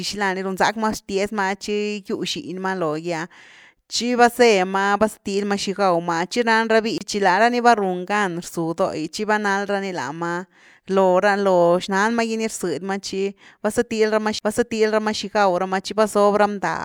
xila ni runzack ma xbtiezma ah tchi yu xiny ma logy’a tchi vaséma vasa til ma xi gaw ma, tchi ran ra bíchy chi lara ni va run ga rzu doi, tchi vanal ra ni lama, loo ra lo xnan magui ni rzëdy tchi vazatil rama xi gaw rawrama tchi vazob ra mndague